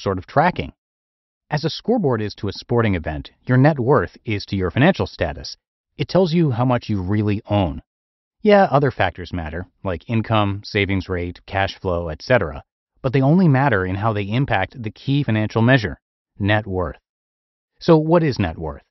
sort of tracking. As a scoreboard is to a sporting event, your net worth is to your financial status. It tells you how much you really own. Yeah, other factors matter, like income, savings rate, cash flow, etc but they only matter in how they impact the key financial measure, net worth. So, what is net worth?